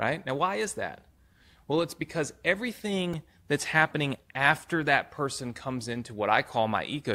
right? Now, why is that? Well, it's because everything that's happening after that person comes into what I call my